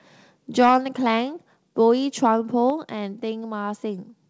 John Clang Boey Chuan Poh and Teng Mah Seng